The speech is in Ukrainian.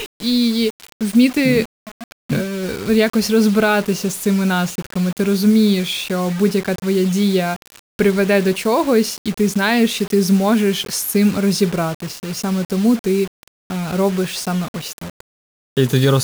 і вміти. Е, якось розбиратися з цими наслідками. Ти розумієш, що будь-яка твоя дія приведе до чогось, і ти знаєш, що ти зможеш з цим розібратися. І саме тому ти е, робиш саме ось так. І тоді